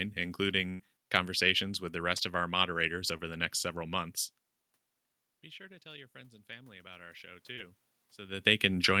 including conversations with the rest of our moderators over the next several months. Be sure to tell your friends and family about our show too, so that they can join